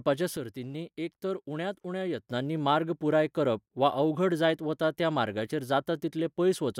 चडपाच्या सर्तींनी एक तर उण्यांत उण्या यत्नांनी मार्ग पुराय करप वा अवघड जायत वता त्या मार्गाचेर जाता तितलें पयस वचप